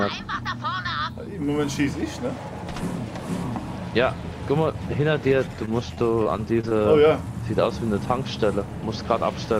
nicht. Im Moment schieße ich, ne? Ja, guck mal, hinter dir, du musst du an diese. Oh, ja. Sieht aus wie eine Tankstelle. musst gerade abstellen.